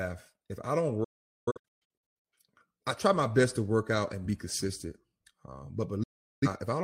laugh. If I don't work, I try my best to work out and be consistent. Um, but believe not, if I